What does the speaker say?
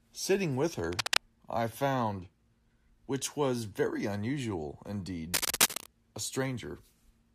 Sitting with her, I found — which was very unusual indeed — a stranger.